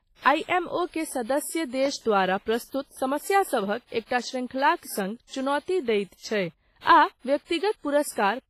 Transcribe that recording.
IMO के सदस्य देश द्वारा प्रस्तुत समस्यासभक एकटा शृंखलाक सङ्ग चुनौती दैत छै, आ व्यक्तिगत पुरस्कार